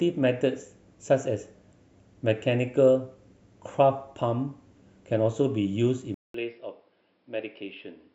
methods such as mechanical pump can also be used in place of medication